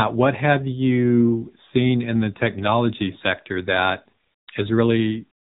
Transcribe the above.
that, what have you seen in the technology sector that has really